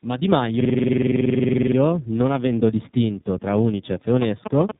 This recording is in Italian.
Ma Di Maio, non avendo distinto tra UNICEF e UNESCO, avrebbe